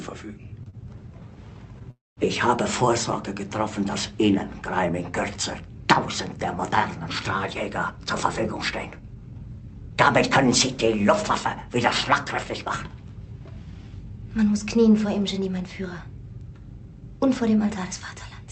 verfügen. Ich habe Vorsorge getroffen, dass Ihnen, Greim in Kürze, tausend der modernen Strahljäger zur Verfügung stehen. Damit können Sie die Luftwaffe wieder schlagkräftig machen. Man muss knien vor Ihrem Genie, mein Führer. Und vor dem Altar des Vaterlandes.